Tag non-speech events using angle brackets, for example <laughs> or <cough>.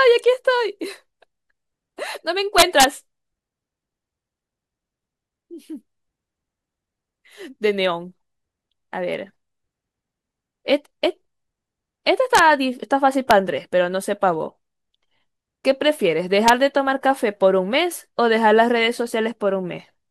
aquí estoy. <laughs> No me encuentras. De neón. A ver. et- et- Esta está, dif- está fácil para Andrés, pero no sé para vos. ¿Qué prefieres? ¿Dejar de tomar café por un mes o dejar las redes sociales por un mes?